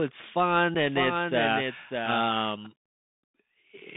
It's fun, and it's uh, um,